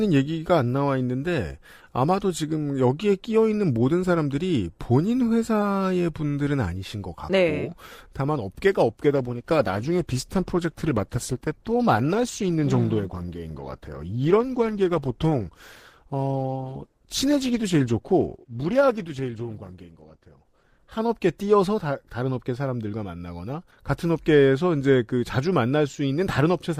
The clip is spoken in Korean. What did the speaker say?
얘기가 안 나와 있는데 아마도 지금 여기에 끼어 있는 모든 사람들이 본인 회사의 분들은 아니신 것 같고 네. 다만 업계가 업계다 보니까 나중에 비슷한 프로젝트를 맡았을 때 또 만날 수 있는 음. 정도의 음. 관계인 것 같아요. 이런 관계가 보통 어 친해지기도 제일 좋고 무례하기도 제일 좋은 관계인 것 같아요. 한 업계 뛰어서 다, 른 업계 사람들과 만나거나 같은 업계에서 이제 그 자주 만날 수 있는 다른 업체